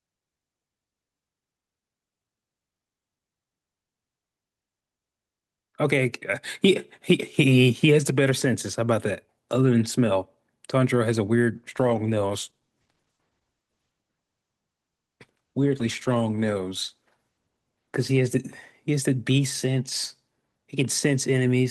Okay, uh, he he he he has the better senses. How about that? Other than smell, Tanjiro has a weird, strong nose. Weirdly strong nose because he has the he has the beast sense. He can sense enemies.